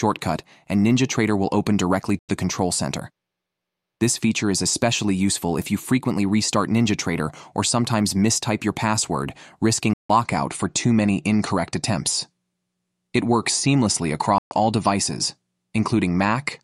shortcut and NinjaTrader will open directly the control center. This feature is especially useful if you frequently restart NinjaTrader or sometimes mistype your password, risking lockout for too many incorrect attempts. It works seamlessly across all devices, including Mac,